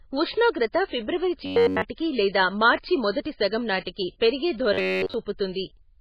ఉష్ణోగ్రత ఫిబ్రవరి చివరి నాటికి లేదా మార్చి మొదటి సగం నాటికి పెరిగే ధోరణిని చూపుతుంది.